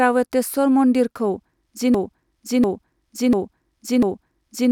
ऐरावतेस्वर मन्दिरखौ जिनैथि